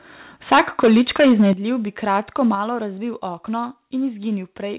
Vsak količkaj iznajdljiv bi kratko malo razbil okno in izginil prej